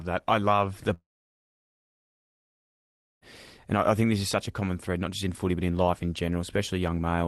that. I love the and I, I think this is such a common thread, not just in footy, but in life in general, especially young males,